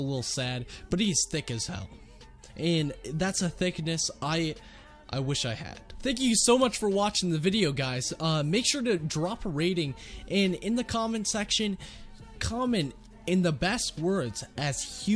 little sad, but he's thick as hell. And that's a thickness I I wish I had. Thank you so much for watching the video, guys. Uh, make sure to drop a rating and in the comment section, comment in the best words as